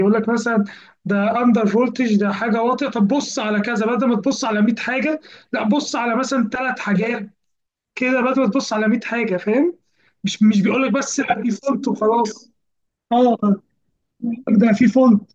يقول لك مثلا ده اندر فولتج ده حاجه واطيه طب بص على كذا بدل ما تبص على 100 حاجه لا بص على مثلا ثلاث حاجات كده بدل ما تبص على 100 حاجه فاهم مش مش بيقول لك بس لا في فولت وخلاص اه ده في فولت